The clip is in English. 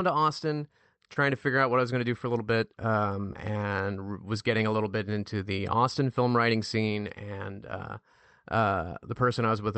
to Austin trying to figure out what I was going to do for a little bit, um, and r- was getting a little bit into the Austin film writing scene. And uh, uh, the person I was with